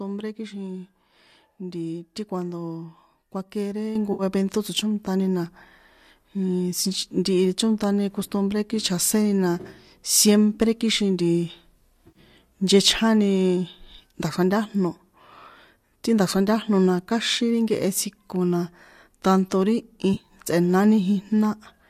costumbre kixin kuando kuakere nko evento tsochónṭani na, sinch chónṭani costumbre ti chjaséni na siemprekixin nchechjáni ni, nda̱xra ntájno, ti nta̱xra ntájno na káxin ri nkehe tsjiko na tanto ri iijn tsꞌe̱nani jina,